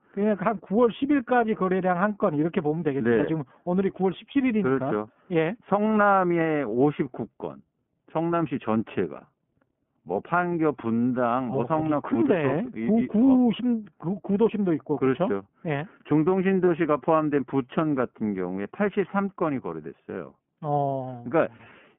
그냥 한 9월 10일까지 거래량 한 건 이렇게 보면 되겠습니다. 네. 지금 오늘이 9월 17일이니까. 그렇죠. 예. 성남에 59건. 성남시 전체가 뭐 판교 분당 뭐 어, 성남 구도소 구, 구심 어. 구, 구도심도 있고 그렇죠. 그렇죠. 예. 중동 신도시가 포함된 부천 같은 경우에 83건이 거래됐어요. 어. 그러니까